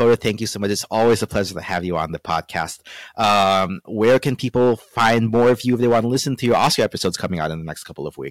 thank you so much. It's always a pleasure to have you on the podcast. Um, where can people find more of you if they want to listen to your Oscar episodes coming out in the next couple of